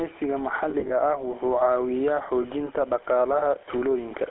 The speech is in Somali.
Kalluumeysiga maxalliga ah wuxuu caawiyaa xoojinta dhaqaalaha tuulooyinka.